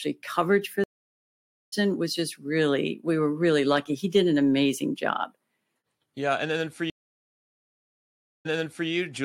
actually coverage for person was just really we were really lucky he did an amazing job yeah and then for you